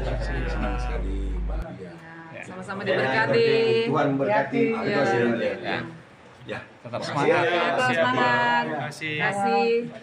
senang sekali Mbak iya. sama-sama diberkati Tuhan berkati ya ya tetap semangat ya, semangat kasih kasih